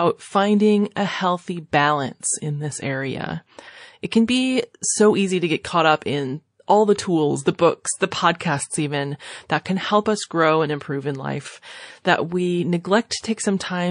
finding a healthy balance in this area. It can be so easy to get caught up in all the tools, the books, the podcasts, even that can help us grow and improve in life, that we neglect to take some time